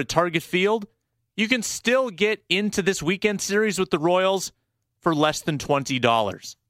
at Target Field. You can still get into this weekend series with the Royals for less than $20.